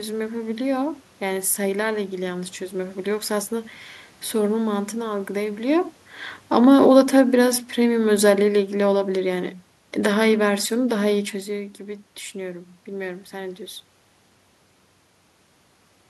çözüm yapabiliyor. Yani sayılarla ilgili yanlış çözüm yapabiliyor. Yoksa aslında sorunun mantığını algılayabiliyor. Ama o da tabii biraz premium özelliğiyle ilgili olabilir yani. Daha iyi versiyonu daha iyi çözüyor gibi düşünüyorum. Bilmiyorum sen ne diyorsun?